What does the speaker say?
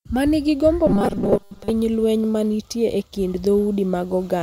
ma nigi gombo mar duoko piny lweny ma nitie e kind dhoudi mag